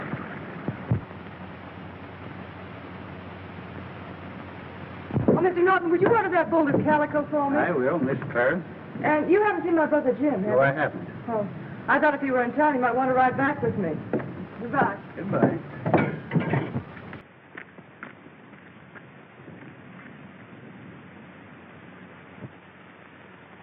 Mr. Norton, would you order that bowl of calico for me? I will, Miss Clarence. And you haven't seen my brother Jim, have No, I haven't. Oh, I thought if he were in town, he might want to ride back with me. Goodbye. Goodbye.